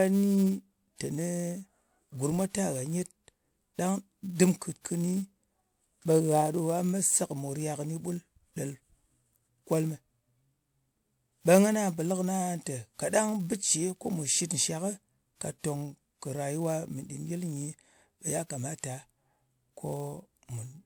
nyin teni hurm mwa ta gha nyet ɗang dɨm kɨt kɨni ɓe gha ɗo gha me se kɨ oriya kɨni ɓul ɗel kolmɨ. Ɓe ngana po lɨ kɨnɨ aha te, kaɗang bɨ ce ko mu shit nshakɨ, ka tong kɨ rayuwa mɨ nɗin yɨl nyi, ɓe ya kamata, ko mù